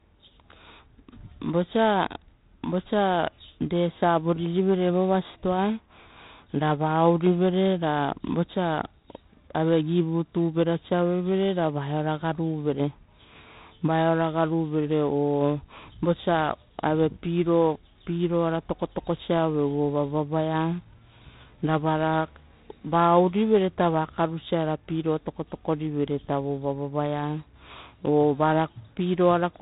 Vosa resah givu garupa vori rivere vo stoa, ra va ourivere, ra vosa guvutu verasa aue uvere, ra vaia ora guruvere, o vosa sipareo ara tokotoko sa aveuvere, nova vavaea, ra va ouri vere va karusa ra sipareo ara tokotoko rivere, vova vavaea